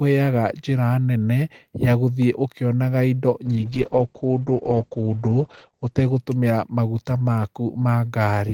ũkũheaga njĩra nene ya gũthiĩ ũkĩonaga indo nyingĩ o kũndũ o kũndũ ũtegũtũmĩra maguta maku ma ngari.